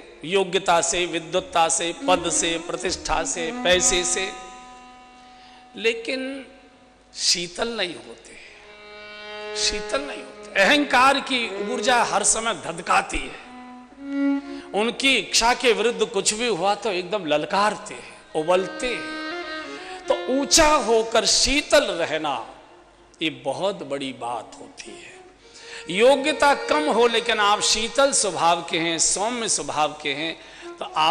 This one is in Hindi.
योग्यता से विद्वत्ता से पद से प्रतिष्ठा से पैसे से लेकिन शीतल नहीं होते शीतल नहीं होते अहंकार की ऊर्जा हर समय धधकाती है उनकी इच्छा के विरुद्ध कुछ भी हुआ तो एकदम ललकारते हैं उबलते हैं तो ऊंचा होकर शीतल रहना ये बहुत बड़ी बात होती है योग्यता कम हो लेकिन आप शीतल स्वभाव के हैं सौम्य स्वभाव के हैं तो